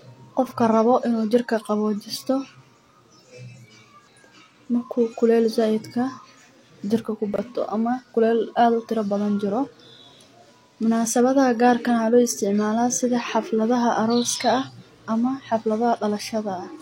uu rabo inuu jirka qabojisto waxaa laga isticmaalo xafladaha dalashada ama kuwa arooska.